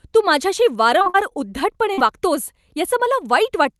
तू माझ्याशी वारंवार उद्धटपणे वागतोस याचं मला वाईट वाटतं.